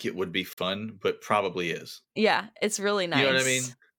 it would be fun, but probably is. Yeah, it's really nice. You know what I mean?